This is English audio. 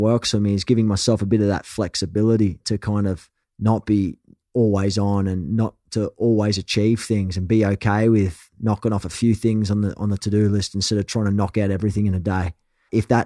works for me is giving myself a bit of that flexibility to kind of not be always on and not to always achieve things and be okay with knocking off a few things on the on the to-do list instead of trying to knock out everything in a day. If that